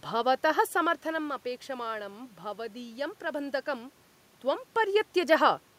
भवतः समर्थनम् अपेक्षमाणं भवदीयं प्रबन्धकं त्वं पर्यत्यजः